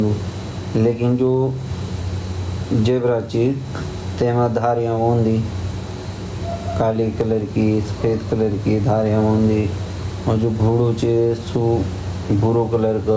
जु ची सफ़ेद अर काली लाइन वोन्दि अर दिखंड म ता पिछने बाटिन द्वी के द्वी सेम लगदा पूँछ जु ची घोड़े पूँछ भोत